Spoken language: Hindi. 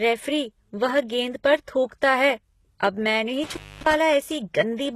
रेफरी, वह गेंद पर थूकता है। अब मैं नहीं वाला ऐसी गंदी